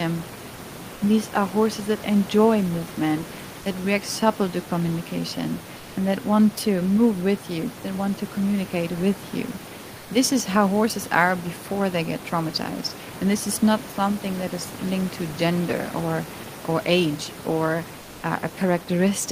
him these are horses that enjoy movement, that react supple to communication, and that want to move with you, that want to communicate with you. This is how horses are before they get traumatized. And this is not something that is linked to gender or, or age or uh, a characteristic